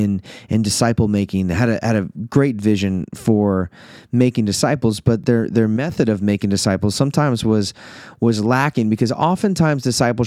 in in disciple making. They had a had a great vision for making disciples, but their their method of making disciples sometimes was was lacking because oftentimes discipleship